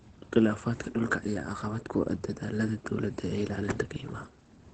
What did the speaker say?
Khilaafaadka dhulka ayaa caqabad ku ah dadaallada dowladda ee ilaalinta keymaha.